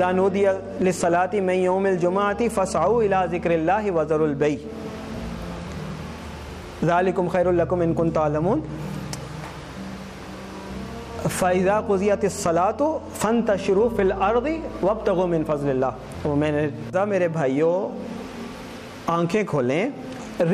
इज़ानोदियालाती मई योमिल जुमाती फ़साऊ इला ज़िक्र वज़रबई ज़ालिकुम खैरकुम इनकुन तलमून फ़ैज़ा कुज़ियत सलातो फ़न तशरू फ़िल फ़िलअर्द वब तगोमिन फ़जल्ला तो मैंने मेरे भाइयों आंखें खोलें